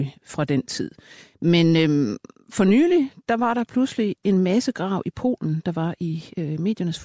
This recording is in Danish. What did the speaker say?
fra den tid. Men øhm, for nylig, der var der pludselig en masse grav i Polen, der var i øh, mediernes